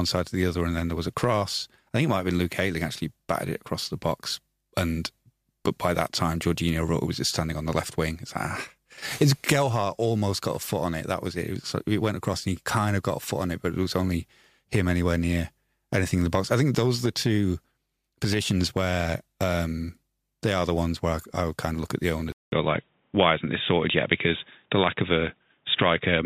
one side to the other. And then there was a cross. I think it might have been Luke Ayling actually batted it across the box and but by that time, Georginio Rutter was just standing on the left wing. It's like, ah. It's Gelhardt almost got a foot on it. That was it. It, was, it went across and he kind of got a foot on it, but it was only him anywhere near anything in the box. I think those are the two positions where um, they are the ones where I, I, would kind of look at the owners and go like, why isn't this sorted yet? Because the lack of a striker,